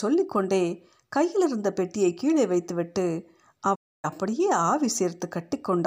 சொல்லிக்கொண்டே கையில் இருந்த பெட்டியை கீழே வைத்துவிட்டு அப்படியே ஆவி சேர்த்து கட்டிக்கொண்டாள்